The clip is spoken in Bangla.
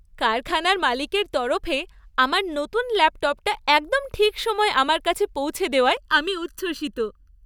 কারখানার মালিকের তরফে আমার নতুন ল্যাপটপটা একদম ঠিক সময়ে আমার কাছে পৌঁছে দেওয়ায় আমি উচ্ছ্বসিত।